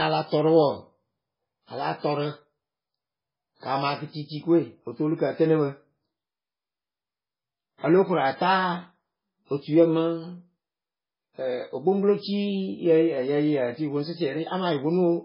a la tɔ rɨ wɔɔ, a láa tɔ rɨ ka ma kitiitikɨwe otolukɨ ǝ tɨnɨ pɨ o lo korata otuyǝ mɨŋ ɛɛ okpoŋkpɨloci yǝ ǝyǝ yǝǝ tɨ yɨ poŋ sɩsɩɛrɩ amaa yɨ ponu oo